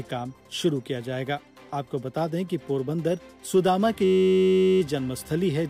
काम शुरू किया जाएगा आपको बता दें कि पोरबंदर सुदामा की जन्मस्थली है